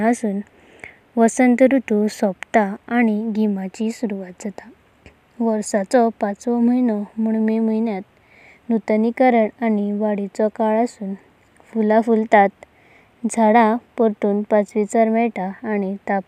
आसुना, वसंत ऋतूचो शेवट आनी गीमाची सुरवट जाता। वर्षाचो पांचवो महिनो मुन मे महिन्यांत नूतनीकरण आनी वाडीचो काळ आसून फुलां फुलतात। झडां परतून पाचवीचार मलतात आनी